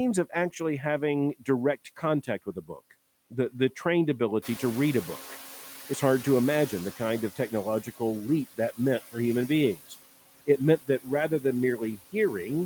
means of actually having direct contact with a book, the, the trained ability to read a book. It's hard to imagine the kind of technological leap that meant for human beings. It meant that rather than merely hearing